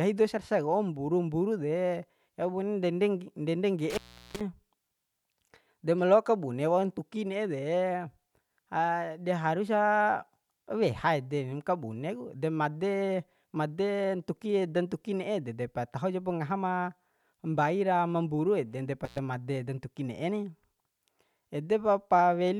nggahi dou ese rasa ka waum mburu mburu de kabun ndende ngge'e de maloak kabune waun ntuki ne'e de de harusa weha edem mka bune ku de made made ntuki da ntuki ne'e dede pa taho japo ngahama mbai ra ma mburu ede depan da made da ntuki ne'e ni edepa pa weli